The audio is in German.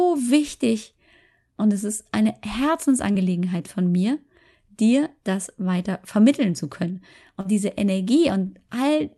wichtig. Und es ist eine Herzensangelegenheit von mir, dir das weiter vermitteln zu können. Und diese Energie und all